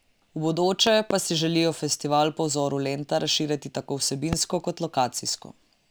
V bodoče pa si želijo festival po vzoru Lenta razširiti tako vsebinsko kot lokacijsko.